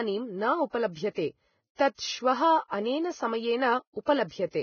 न उपलभ्यते, तत् श्वः अनेन समयेन उपलभ्यते।